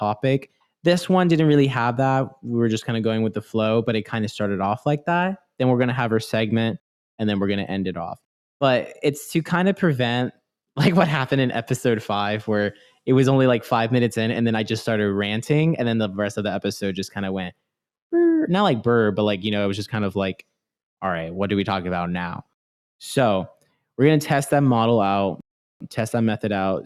topic. This one didn't really have that. We were just kind of going with the flow, but it kind of started off like that. Then we're gonna have our segment and then we're gonna end it off but it's to kind of prevent like what happened in episode five, where it was only like five minutes in, and then I just started ranting, and then the rest of the episode just kind of went burr. not like burr, but like you know, it was just kind of like, all right, what do we talk about now? So we're gonna test that model out, test that method out,